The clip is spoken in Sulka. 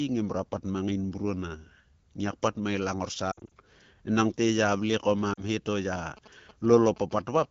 ngemrua pat mang in mruo na. Ngiak pat ma ila ngorsong. Enangte ya vle ko ma mhe to ya lol o papat yop.